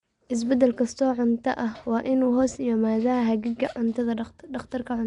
Isbeddel kasta oo cunto ah waa inuu hoos yimaadaa hagidda dhakhtarka